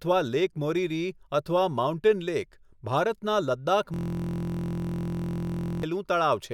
અથવા લેક મોરિરી અથવા 'mountain lake', ભારતના લદ્દાખમાં આવેલું તળાવ